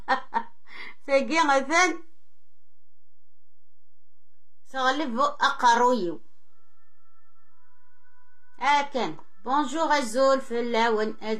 تاكي مثلا تغلبو اقرويو ها كان بونجور ازول في اللون